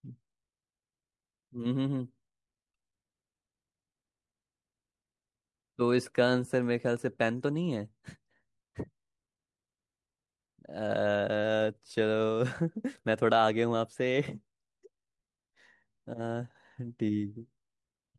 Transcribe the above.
हम्म हम्म, हम्म। तो इसका आंसर मेरे ख्याल से पेन तो नहीं है अ, चलो मैं थोड़ा आगे हूँ आपसे अ, ठीक